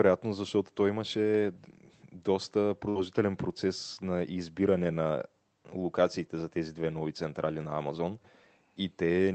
вероятност, защото той имаше доста продължителен процес на избиране на локациите за тези две нови централи на Амазон и те